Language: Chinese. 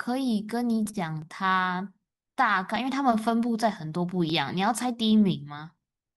可以跟你讲它大概，因为它们分布在很多不一样。你要猜第一名吗？